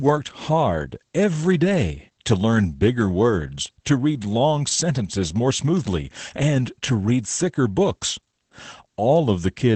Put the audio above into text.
worked hard every day to learn bigger words, to read long sentences more smoothly, and to read thicker books. All of the kids